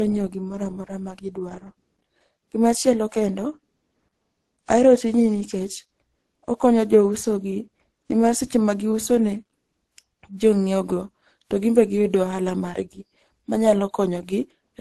nyiewo gimoro amora ma gidwaro. Gimachielo kendo, ahero tijni nikech okonyo jousogi nimar seche ma giuso ne jonyiewogo to gin be giyudo ohala margi, manyalo konyogi e